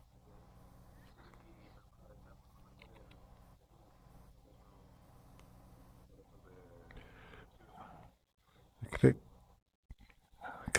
sí,